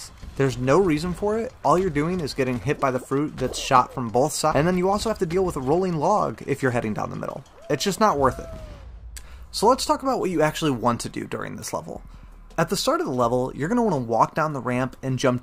There's no reason for it, all you're doing is getting hit by the fruit that's shot from both sides, and then you also have to deal with a rolling log if you're heading down the middle. It's just not worth it. So let's talk about what you actually want to do during this level. At the start of the level, you're going to want to walk down the ramp and jump